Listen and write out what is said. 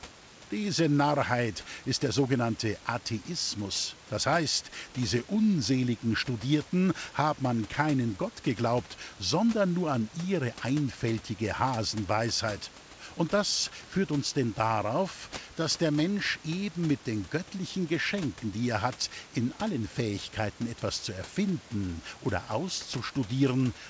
Diese Narrheit ist der sogenannte Atheismus. Das heißt, diese unseligen Studierten haben an keinen Gott geglaubt, sondern nur an ihre einfältige Hasenweisheit. Und das führt uns denn darauf, dass der Mensch eben mit den göttlichen Geschenken, die er hat, in allen Fähigkeiten etwas zu erfinden oder auszustudieren,